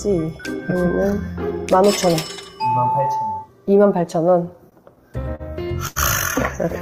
거지 그러면은 15,000원 28,000원 28,000원 하... 나 그렇게